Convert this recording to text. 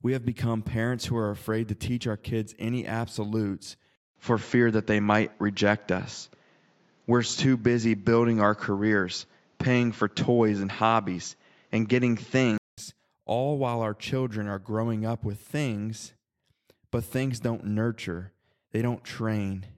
we have become parents who are afraid to teach our kids any absolutes for fear that they might reject us we're too busy building our careers paying for toys and hobbies and getting things all while our children are growing up with things but things don't nurture, they don't train,